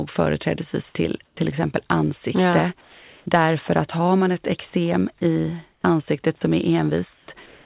företrädesvis till till exempel ansikte. Ja. Därför att har man ett eksem i ansiktet som är envist,